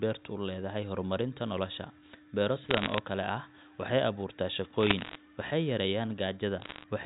beertu u leedahay horumarinta nolosha. Beero sidan oo kale ah waxay abuurtaa shaqooyin, waxay yareeyaan gaajada,